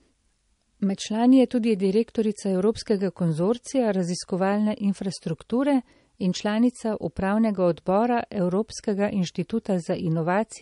Med člani je tudi direktorica Evropskega konzorcija raziskovalne infrastrukture in članica upravnega odbora Evropskega inštituta za inovacije